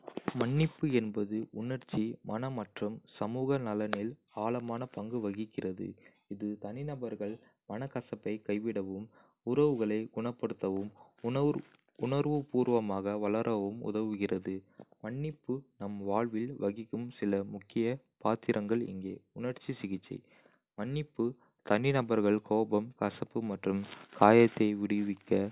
மன்னிப்பு என்பது உணர்ச்சி, மன மற்றும் சமூக நலனில் ஆழமான பங்கு வகிக்கிறது. இது தனிநபர்கள் மனக்கசப்பைக் கைவிடவும், உறவுகளை குணப்படுத்தவும், உணர்வுபூர்வமாக வளரவும் உதவுகிறது. மன்னிப்பு நம் வாழ்வில் வகிக்கும் சில முக்கிய பாத்திரங்கள் இங்கே: உணர்ச்சி சிகிச்சை மன்னிப்பு தனிநபர்கள் கோபம், கசப்பு மற்றும் காயத்தை விடுவிக்க